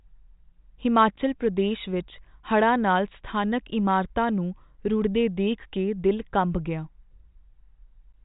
ਹਿਮਾਚਲ ਪ੍ਰਦੇਸ਼ ਵਿੱਚ ਹੜ੍ਹਾਂ ਨਾਲ ਸਥਾਨਕ ਇਮਾਰਤਾਂ ਨੂੰ ਰੁੜ੍ਹਦੇ ਦੇਖ ਕੇ ਦਿਲ ਕੰਬ ਗਿਆ।